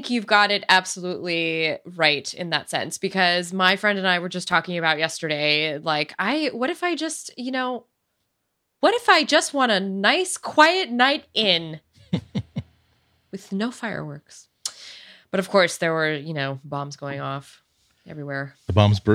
you've got it absolutely right in that sense because my friend and I were just talking about yesterday like I what if I just, you know, what if I just want a nice, quiet night in with no fireworks? But of course, there were, you know, bombs going off everywhere. The bombs